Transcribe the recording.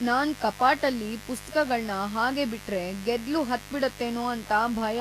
ನಾನ್ ಕಪಾಟಲ್ಲಿ ಪುಸ್ತಕಗಳ್ನ ಹಾಗೇ ಬಿಟ್ರೆ ಗೆದ್ಲು ಹತ್ಬಿಡತ್ತೇನೋ ಅಂತ ಭಯ